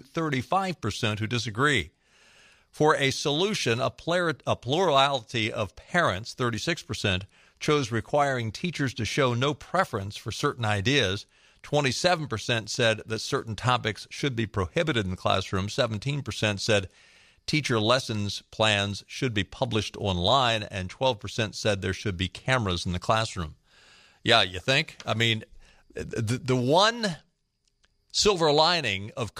35% who disagree. For a solution, a, plur- a plurality of parents, 36%, chose requiring teachers to show no preference for certain ideas. 27% said that certain topics should be prohibited in the classroom. 17% said teacher lessons plans should be published online. And 12% said there should be cameras in the classroom. Yeah, you think? I mean, the, the one silver lining of